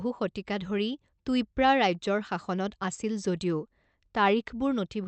বহু শতিকা ধৰি টুইপ্ৰা ৰাজ্যৰ শাসনত আছিল যদিও, তাৰিখবোৰ